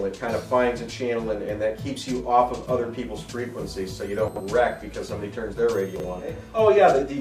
It kind of finds a channel and, and, that keeps you off of other people's frequencies so you don't wreck because somebody turns their radio on. Oh yeah, the, the,